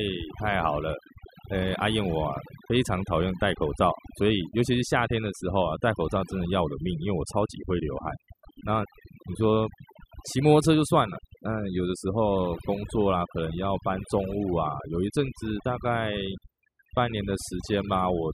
哎，太好了！哎，阿燕我非常讨厌戴口罩，所以尤其是夏天的时候啊，戴口罩真的要我的命，因为我超级会流汗。那你说骑摩托车就算了，嗯，有的时候工作啦，可能要搬重物啊，有一阵子大概。半年的时间吧，我